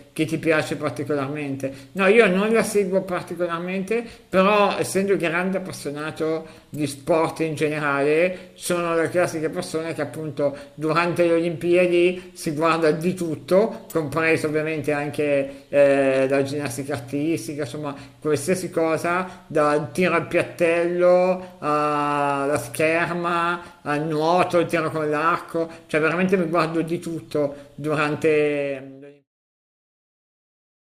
che ti piace particolarmente. No, io non la seguo particolarmente, però essendo grande appassionato di sport in generale, sono la classica persona che appunto durante durante le Olimpiadi si guarda di tutto, compreso ovviamente anche eh, la ginnastica artistica, insomma qualsiasi cosa, dal tiro al piattello alla scherma, al nuoto, al tiro con l'arco, cioè veramente mi guardo di tutto durante mm, le Olimpiadi, ma anche perché,